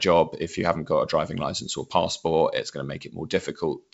job if you haven't got a driving license or passport? It's going to make it more difficult